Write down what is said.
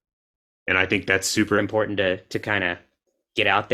and i think that's super important to to kind of get out